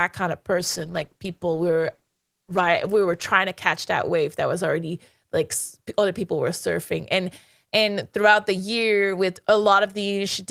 kind of person. Like people, we were right. We were trying to catch that wave that was already like other people were surfing, and and throughout the year with a lot of the initiatives